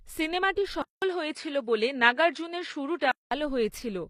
সিনেমাটি সফল হয়েছিল বলে নাগার্জুনের শুরুটা ভাল হয়েছিল।